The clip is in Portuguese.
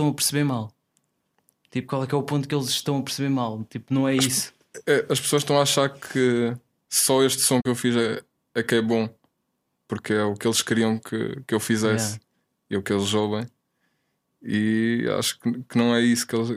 a perceber mal? Tipo, qual é que é o ponto que eles estão a perceber mal? Tipo, não é as, isso. É, as pessoas estão a achar que só este som que eu fiz é, é, que é bom, porque é o que eles queriam que, que eu fizesse yeah. e é o que eles ouvem. E acho que, que não é isso que eles,